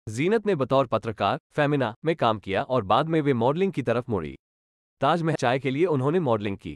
जीनत ने बतौर पत्रकार फेमिना में काम किया और बाद में वे मॉडलिंग की तरफ मुड़ी ताजमहल चाय के लिए उन्होंने मॉडलिंग की